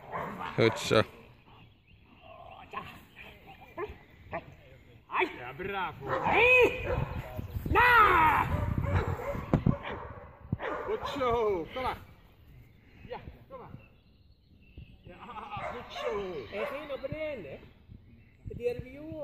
Goed zo. Ja, braaf hoor. Na! Goed zo, kom maar. Ja, kom maar. Ja, goed zo. En geen op een hè? Die hebben we